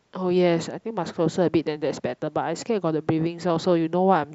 oh yes I think must closer a bit then that's better but I scared got the breathing sound so you know what I'm